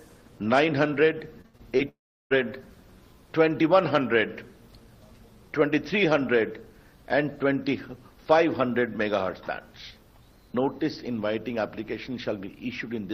900, 1800, 2100, 2300 and 2500 megahertz bands. Notice inviting application shall be issued in